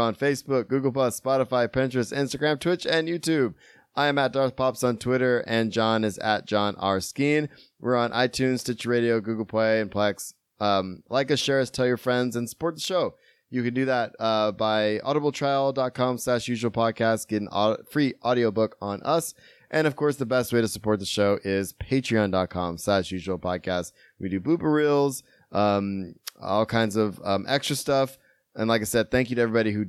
on Facebook, Google Plus, Spotify, Pinterest, Instagram, Twitch, and YouTube. I am at Darth Pops on Twitter, and John is at John R. Skeen. We're on iTunes, Stitcher Radio, Google Play, and Plex. Um, like us, share us, tell your friends, and support the show. You can do that uh, by audibletrial.com slash usual podcast. Get an au- free audiobook on us. And of course, the best way to support the show is patreon.com slash usual podcast. We do booper reels, um, all kinds of um, extra stuff. And like I said, thank you to everybody who